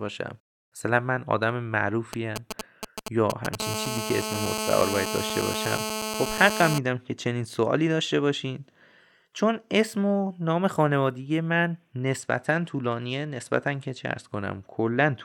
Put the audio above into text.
باشم مثلا من آدم معروفیم یا همچین چیزی که اسم مستعار باید داشته باشم خب حقم میدم که چنین سوالی داشته باشین چون اسم و نام خانوادگی من نسبتا طولانیه نسبتا که چرس کنم کلا